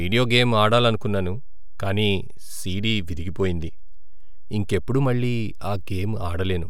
Video game ఆడాలనుకున్నాను కానీ CD విరిగిపోయింది. ఇంకెప్పుడూ మళ్ళీ ఆ గేమ్ ఆడలేను.